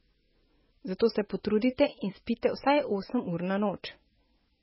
Zato se potrudite in spite vsaj osem ur na noč.